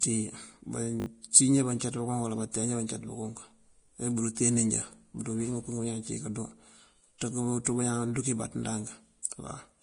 basín njá bancat bunkunk uwala batíma bancat bunkunk bunjá bunjá bunteen njá bundi wín bí ñaan cí kandoo oţënk bëţ bí bañaan dunk ibaţ ndank.